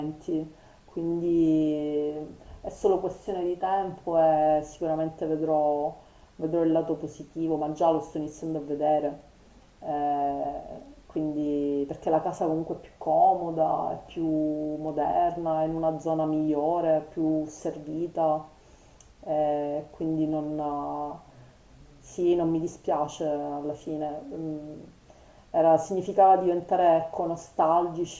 quindi è solo questione di tempo e sicuramente vedrò, vedrò il lato positivo, ma già lo sto iniziando a vedere. Eh, quindi, perché la casa comunque è più comoda, è più moderna, è in una zona migliore, più servita, eh, quindi non... Sì, non mi dispiace alla fine. mm, Era, significava diventare ecco, nostalgici,